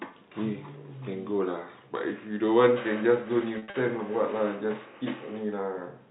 okay we can go lah but if you don't want then just go Newton or what lah just eat only lah